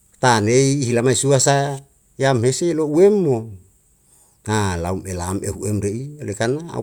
ta'anei hila me sua sa yam hese lo'uemo na lau e lam ehu em re'i ole karna au